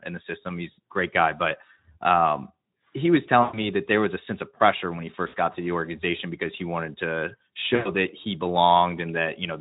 in the system. He's a great guy, but um, he was telling me that there was a sense of pressure when he first got to the organization because he wanted to show that he belonged and that you know